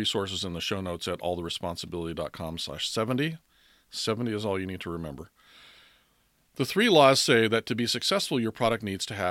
resources in the show notes at alltheresponsibility.com slash 70. 70 is all you need to remember. The three laws say that to be successful, your product needs to have